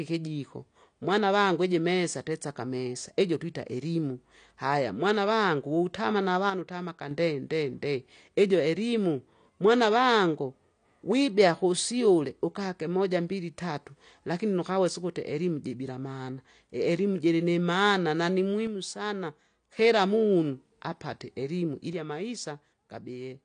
kijik, mwana vangu iji mesa tesaka mise, ijo twita elimu. Haya mwana vangu utama navana utama kande nde nde, ijo elimu, mwana vangu! wibea kusyule ukake moja mbili tatu, lakini nukawesa ukuti elimu jibila maana, ielimu jili nimaana, na nimuhimu sana, kila munu, apate elimu ili amaisa, gabie